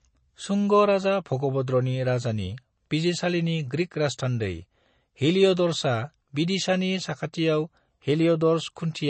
शुंग राजा भगभद्रनि राजानि बिजिरसालिनि ग्रिक राजथान्दै हेलियोडोरसआ विदिशानि साखाथियाव हेलियोडोरस खुन्थिया